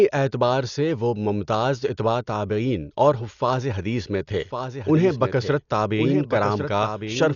اعتبار سے وہ ممتاز اتباع تابعین اورحفاظِ حدیث میں تھے، انہیں بکثرت تابعین کرام کا شرفِ